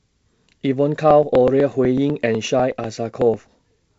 Evon Kow Ore Huiying and Syed Alsagoff